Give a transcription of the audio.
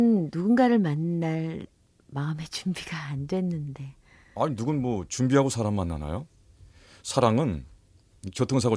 누군가를 만날 마음의 준비가 안 됐는데. 아니 누군 뭐 준비하고 사람 만나나요? 사랑은 교통사고처럼